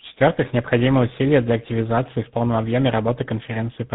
В-четвертых, необходимы усилия для активизации в полном объеме работы Конференции по